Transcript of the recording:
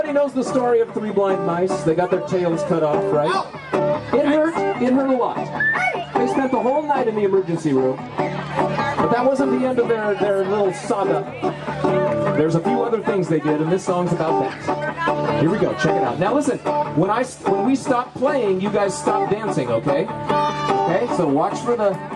knows the story of three blind mice. They got their tails cut off, right? It hurt. It hurt a lot. They spent the whole night in the emergency room. But that wasn't the end of their, their little saga. There's a few other things they did, and this song's about that. Here we go. Check it out. Now listen, when I when we stop playing, you guys stop dancing, okay? Okay. So watch for the